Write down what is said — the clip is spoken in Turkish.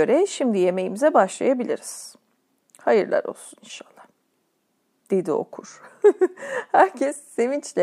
göre şimdi yemeğimize başlayabiliriz. Hayırlar olsun inşallah. Dedi okur. Herkes sevinçle